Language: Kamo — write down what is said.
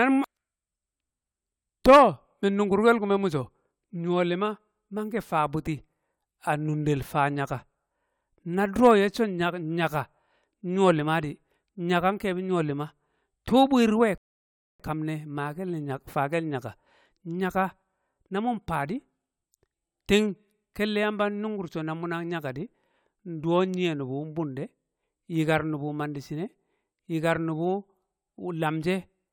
din- to, min nunger kel kume mi so, nyo lima mange faa buti a nundel faa nyaka. Na duro ye shi so nya- nyaka nyo lima di, nyaka nkebi nyo lima. Tuu bwiir nwe a kam ne ma kel- faa kel nyaka, nyaka, na mun faa di, tung kelle yamba nnungur so na muna nyaka di nduwo nyiye nubu nbun de, yikar nubu ne di shine, yikan nubu lam she.